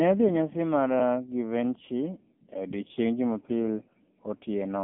odhi e nyasi mar Givenchy e odiechieng’ Jumapil otieno.